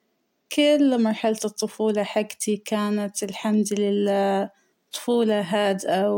كل مرحلة الطفولة حجتى كانت الحمد لله طفولة هادئة